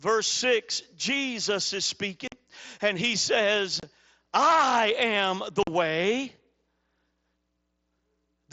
verse 6, Jesus is speaking, and he says, I am the way,